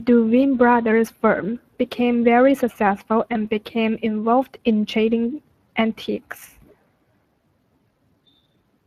Duveen Brothers firm became very successful and became involved in trading antiques.